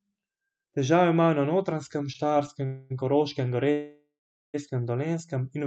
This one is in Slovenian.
Težave imajo na Notranjskem, Štajerskem, Koroškem, Gorenjskem, Dolenjskem in